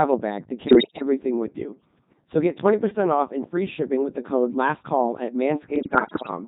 bag to carry everything with you. So get 20% off and free shipping with the code LASTCALL at manscaped.com.